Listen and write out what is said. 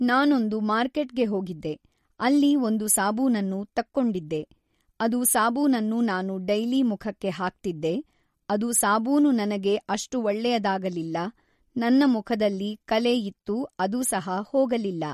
ನಾನೊಂದು ಮಾರ್ಕೆಟ್‌ಗೆ ಹೋಗಿದ್ದೆ ಅಲ್ಲಿ ಒಂದು ಸಾಬೂನನ್ನು ತಕ್ಕೊಂಡಿದ್ದೆ ಅದು ಸಾಬೂನನ್ನು ನಾನು ಡೈಲಿ ಮುಖಕ್ಕೆ ಹಾಕ್ತಿದ್ದೆ ಅದು ಸಾಬೂನು ನನಗೆ ಅಷ್ಟು ಒಳ್ಳೆಯದಾಗಲಿಲ್ಲ ನನ್ನ ಮುಖದಲ್ಲಿ ಕಲೆ ಇತ್ತು ಅದು ಸಹ ಹೋಗಲಿಲ್ಲ